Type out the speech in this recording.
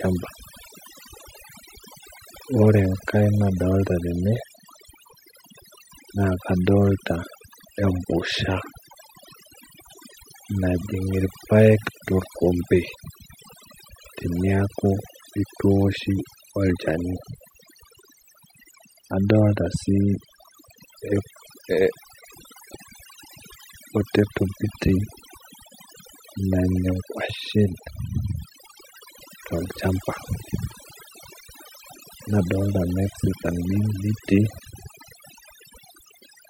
ore enkae nadolta tene na kadolta empusha teneaku ituoshi olchani adolta si e oltetepiti nanya ngwashen tolchamba nadolta mexican bean beele